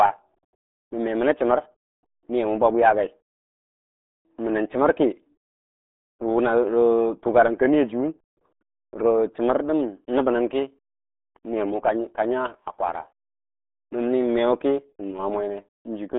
mən memna chəmər kə niya wu ba bwiya hai men tuggarang ka niyojiwun rə chəmər dən nəbən nən kə niyamu ka nya kwara mənə me wukə n'nuwa mo yənigə ju kən